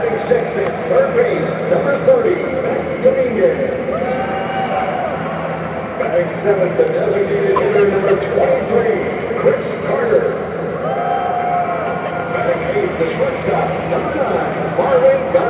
Number six at third base, number 30, Matt Dominguez. Batting seventh, the designated hitter, number 23, Chris Carter. Batting eighth, the shortstop, number nine, Marwin